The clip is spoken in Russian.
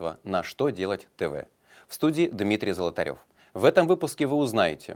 На что делать ТВ». В студии Дмитрий Золотарев. В этом выпуске вы узнаете,